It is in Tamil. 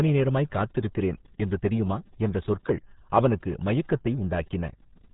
நேரமாய்க் காத்திருக்கிறேன் என்று தெரியுமா என்ற சொற்கள் அவனுக்கு மயக்கத்தை உண்டாக்கின.